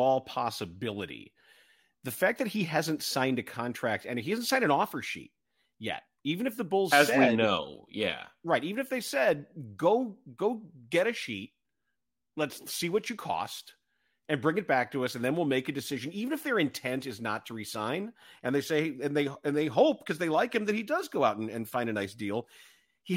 possibility, the fact that he hasn't signed a contract and he hasn't signed an offer sheet yet, even if the Bulls, as said, we know, yeah, right. Even if they said go go get a sheet, let's see what you cost. And bring it back to us, and then we'll make a decision. Even if their intent is not to resign, and they say, and they and they hope because they like him that he does go out and, and find a nice deal he